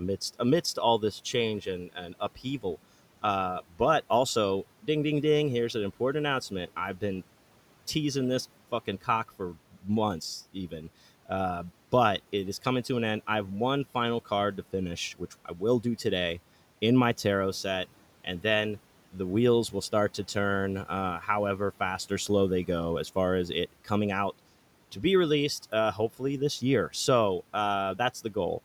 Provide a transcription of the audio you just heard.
amidst amidst all this change and, and upheaval. Uh, but also, ding ding ding! Here's an important announcement. I've been teasing this fucking cock for months, even. Uh, but it is coming to an end. I have one final card to finish, which I will do today in my tarot set, and then the wheels will start to turn, uh, however fast or slow they go, as far as it coming out to be released uh, hopefully this year. So uh, that's the goal.